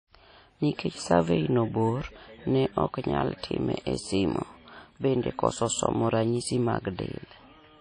Nikech survey no bor, ne oknyal time e simu bende koso somo ranyisi mag del